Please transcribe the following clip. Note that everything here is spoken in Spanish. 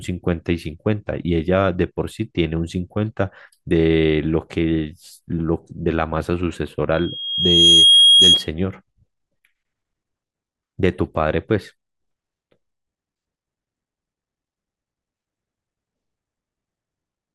50 y 50 y ella de por sí tiene un 50 de lo que es lo, de la masa sucesoral de, del señor, de tu padre, pues.